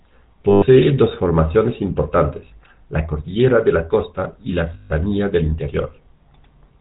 Posee dos formaciones importantes: la Cordillera de la Costa y la Serranía del Interior.